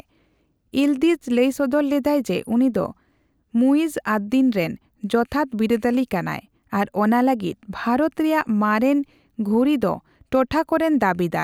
ᱤᱞᱫᱤᱡᱽ ᱞᱟᱹᱭ ᱥᱚᱫᱚᱨ ᱞᱮᱫᱟᱭ ᱡᱮ, ᱩᱱᱤᱫᱚ ᱢᱩᱤᱡᱽᱼᱟᱫᱽᱼᱫᱤᱱ ᱨᱮᱱ ᱡᱚᱛᱷᱟᱛ ᱵᱤᱨᱟᱹᱫᱟᱹᱞᱤ ᱠᱟᱱᱟᱭ, ᱟᱨ ᱚᱱᱟ ᱞᱟᱹᱜᱤᱫ ᱵᱷᱟᱨᱚᱛ ᱨᱮᱭᱟᱜ ᱢᱟᱨᱮᱱ ᱜᱷᱩᱨᱤᱫᱽ ᱴᱚᱴᱷᱟᱠᱚ ᱨᱮᱱ ᱫᱟᱹᱵᱤᱫᱟᱨ᱾